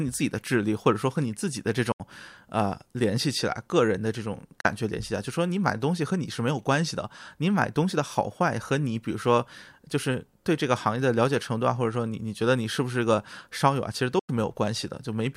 你自己的智力，或者说和你自己的这种啊联系起来，个人的这种感觉联系起来，就说你买东西和你是没有关系的，你买东西的好坏和你比如说就是。对这个行业的了解程度，啊，或者说你你觉得你是不是个商友啊？其实都是没有关系的，就没必